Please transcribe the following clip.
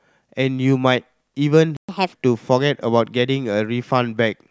and you might even have to forget about getting a refund back